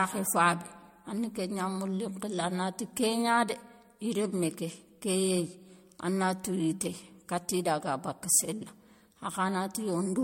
fabbé, ane kégna mouli nkhili, anati kégna dé, iréméké ké yéyi, ana touyi téy kati daga bakka sélanŋa akhanati yo ndi